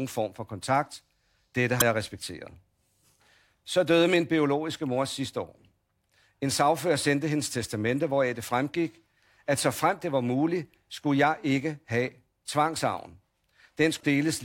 form for kontakt. Dette jeg respekteret. Så døde min biologiske mor sidste år. En sagfører sendte hendes testamente, hvor det fremgik, at så frem det var muligt, skulle jeg ikke have tvangsavn. Den skulle deles